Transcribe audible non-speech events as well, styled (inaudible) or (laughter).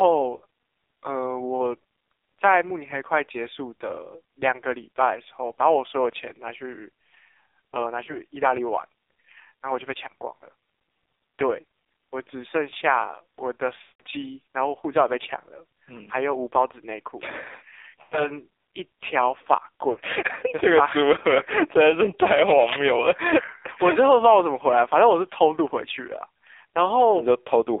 候，呃，我在慕尼黑快结束的两个礼拜的时候，把我所有钱拿去，呃，拿去意大利玩，然后我就被抢光了。对我只剩下我的手机，然后护照也被抢了，嗯，还有五包纸内裤 (laughs) 跟一条法棍，(laughs) 这个组合真的是太荒谬了。(laughs) 我之后不知道我怎么回来，反正我是偷渡回去了。然后你就偷渡